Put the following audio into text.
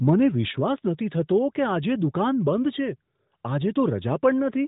મને વિશ્વાસ નથી થતો કે આજે દુકાન બંધ છે! આજે તો રજા પણ નથી.